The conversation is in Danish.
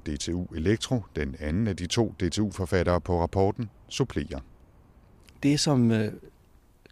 DTU Elektro, den anden af de to DTU-forfattere på rapporten, supplerer det, som øh,